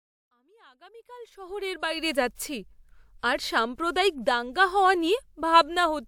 আমি আগামীকাল শহরের বাইরে যাচ্ছি, আর সাম্প্রদায়িক দাঙ্গা হওয়া নিয়ে ভাবনা